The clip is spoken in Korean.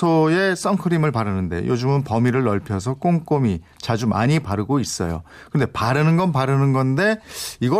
평소에 선크림을 바르는데 요즘은 범위를 넓혀서 꼼꼼히 자주 많이 바르고 있어요. 근데 바르는 건 바르는 건데 이걸